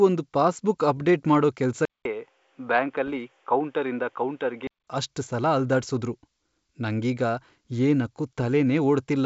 ಒಂದ್ passbook update ಮಾಡೋ ಕೆಲ್ಸಕ್ಕೆ ಬ್ಯಾಂಕಲ್ಲಿ ಕೌಂಟರಿಂದ ಕೌಂಟರ್ಗೆ ಅಷ್ಟ್ ಸಲ ಅಲ್ದಾಡ್ಸುದ್ರು, ನಂಗೀಗ ಏನಕ್ಕೂ ತಲೆನೇ ಓಡ್ತಿಲ್ಲ.